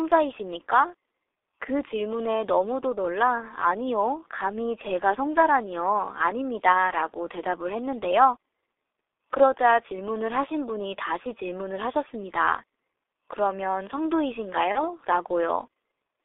성자이십니까? 그 질문에 너무도 놀라, 아니요, 감히 제가 성자라니요, 아닙니다, 라고 대답을 했는데요. 그러자 질문을 하신 분이 다시 질문을 하셨습니다. 그러면 성도이신가요? 라고요.